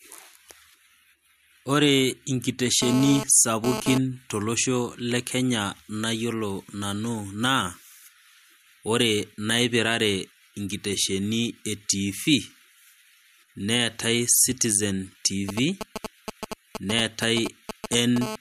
Ore inkitesheni sapukin tolosho le kenya nayiolo nanu naa, ore inaipirare inkitesheni e tiifi, neatai Citizen Tv, NTV,